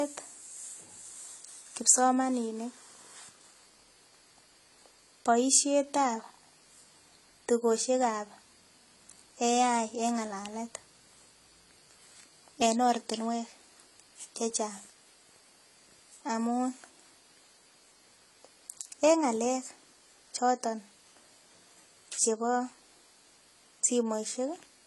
kipsomaninik boishetab tugoshekab AI eng ngalalet en oratnwek chechang amun eng ngalek choton simoisheki